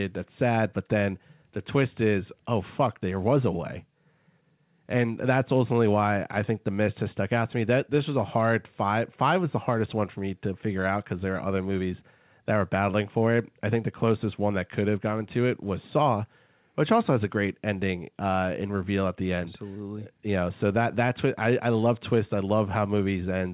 That's sad, but then the twist is oh fuck, there was a way. And that's ultimately why I think the mist has stuck out to me. That this was a hard five. Five was the hardest one for me to figure out because there are other movies that were battling for it. I think the closest one that could have gotten to it was Saw, which also has a great ending uh, in reveal at the end. Absolutely. You know, so that that's what I, I love twists. I love how movies end